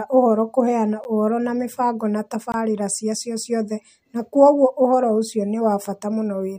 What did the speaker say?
ũhoro kũheana ũhoro wa mĩbango na tabarĩra ciacio ciothe na kwoguo ũhoro ũcio nĩ wa bata mũno